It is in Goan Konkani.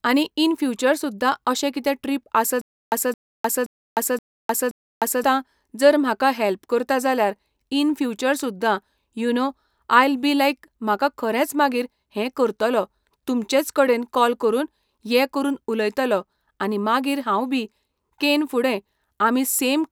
आनी इन फ्यूचर सुद्दा अशें कितें ट्रिप आसत आतां जर म्हाका हेल्प करता जाल्यार इन फ्यूचर सुद्दा you know I'll be like म्हाका खरेंच मागीर हें करतलो तुमचेंच कडेन कॉल करून ये करून उयतलो आनी मागीर हांव बी केन फुडें आमी सेम